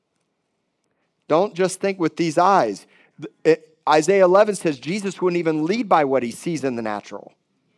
Don't just think with these eyes. It, Isaiah 11 says Jesus wouldn't even lead by what he sees in the natural.